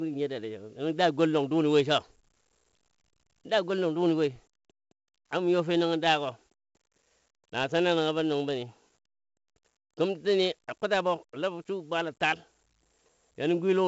nə nyiyo dadiya nəngɔ da go gwal lɔng dunɔ woi so nəngɔ dagɔ gwal lɔng dunɔ woi a mu you fe nəngɔ dagɔ nasana nəngə ba nungbəmi kumtəni a kuta bɔ a labɔ subɔ bwala taal yanə gwi lɔ